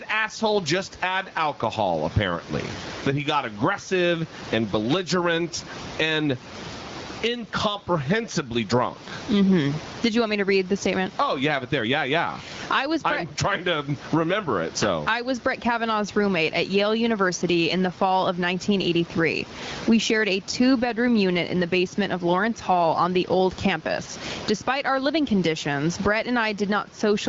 asshole just add alcohol apparently. That he got aggressive and belligerent and incomprehensibly drunk. Mm-hmm. Did you want me to read the statement? Oh, you have it there. Yeah, yeah. I was I'm trying to remember it. So I was Brett Kavanaugh's roommate at Yale University in the fall of 1983. We shared a two bedroom unit in the basement of Lawrence Hall on the old campus. Despite our living conditions, Brett and I did not socialize